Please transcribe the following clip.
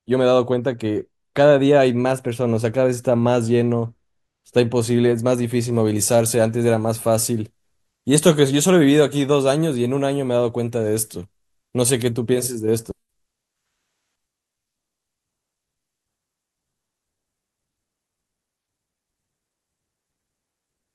yo me he dado cuenta que cada día hay más personas, o sea, cada vez está más lleno, está imposible, es más difícil movilizarse, antes era más fácil. Y esto que yo solo he vivido aquí dos años y en un año me he dado cuenta de esto. No sé qué tú pienses de esto.